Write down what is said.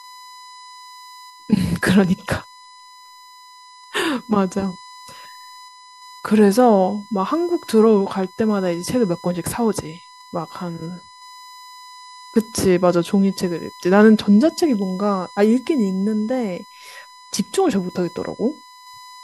그러니까 맞아. 그래서 막 한국 들어갈 때마다 이제 책을 몇 권씩 사오지. 막한 그치, 맞아. 종이책을 읽지. 나는 전자책이 뭔가, 아, 읽긴 읽는데 집중을 잘 못하겠더라고.